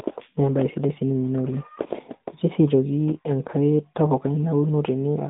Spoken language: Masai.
naa embae sidai siininye ina oleng'. Etii sii aitoki enkae tapukai nauno tene